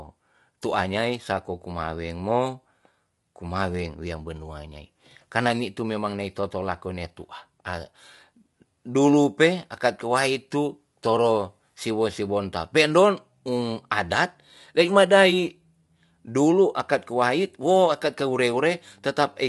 tu'a nyai sako kumaweng mo kumaweng wea benua nyai karna nitu memang nei totolako ne tu'a al dulu pe akat kuai tu toro siwo siwon ta pe'ndon um adat dae ma dai dulu akat kuai wo akat ke wure wure tetap